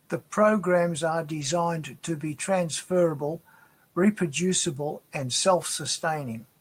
The programs are designed to be transferable, reproducible and self-sustaining.